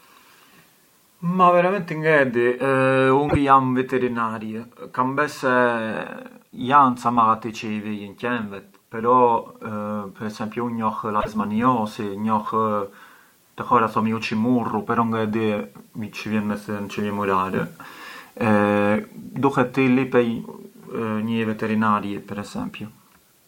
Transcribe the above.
Ma veramenti ngë e di u ngë jam veterinarj, kam bes se janë ca mallati çë i vijën qenvet però per esempi u njoh a leishmaniosi njo, te hora thomi u çimurru, però ngë e di çë vje më thënë, çë vjemurar, i duhej të i lipej njëi veterinari per esempiu.